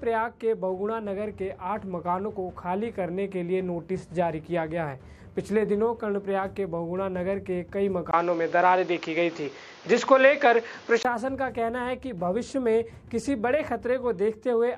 के बहुगुणा नगर के आठ मकानों को खाली करने के लिए नोटिस जारी किया गया है पिछले दिनों कर्णप्रयाग के बहुगुणा नगर के कई मकानों में दरारें देखी गई थी जिसको लेकर प्रशासन का कहना है कि भविष्य में किसी बड़े खतरे को देखते हुए